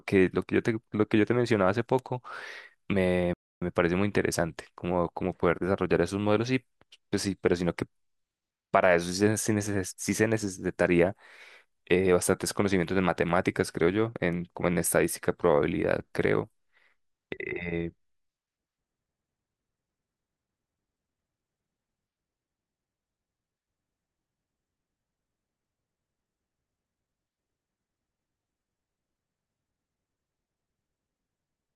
que lo que yo te lo que yo te mencionaba hace poco me, me parece muy interesante como como poder desarrollar esos modelos y pues sí, pero sino que para eso sí se sí neces- sí se necesitaría eh, bastantes conocimientos en matemáticas, creo yo, en, como en estadística, probabilidad, creo. Eh,